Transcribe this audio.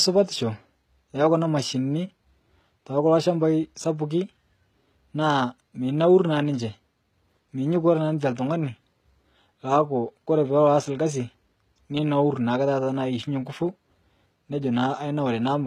supatisho ekuna mashini ekulo shambai sapukin naaa minaur naa ninche peeku ore peelo aas orkasi ninaur naake taata aishunye nguvu nejo naa anaure neeku